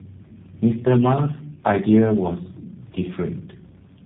Mister Musk's idea was different